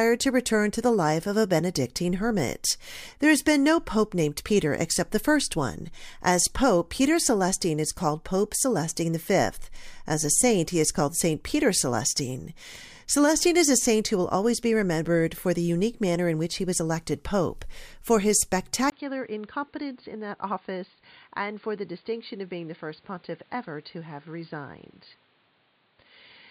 to return to the life of a Benedictine hermit. There has been no Pope named Peter except the first one. As Pope, Peter Celestine is called Pope Celestine V. As a saint, he is called St. Peter Celestine. Celestine is a saint who will always be remembered for the unique manner in which he was elected pope, for his spectacular incompetence in that office, and for the distinction of being the first pontiff ever to have resigned.